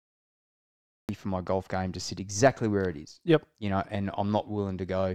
for my golf game to sit exactly where it is. Yep. You know, and I'm not willing to go,